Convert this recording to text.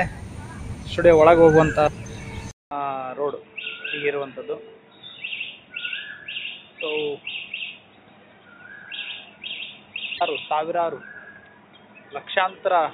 studio ಒಳಗೆ ಹೋಗುವಂಥ road ಹೀಗಿರುವಂಥದ್ದು so ನೂರಾರು ಸಾವಿರಾರು ಲಕ್ಷಾಂತರ